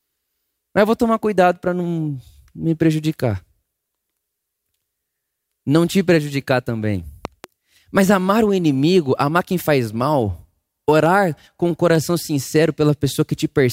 Mas eu vou tomar cuidado para não me prejudicar. Não te prejudicar também. Mas amar o inimigo, amar quem faz mal, orar com o um coração sincero pela pessoa que te